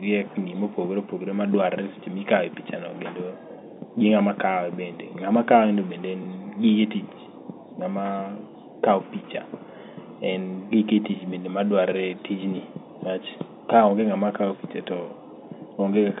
riekni mopogore opogore madwarore seche mikawo picha no. Kendo gi ng'ama kawe bende, ng'ama kaweno bende en gige tich ng'ama kawo picha en gige tich bende madwarore e tijni. Niwach kaonge ng'ama kawo picha to onge kaka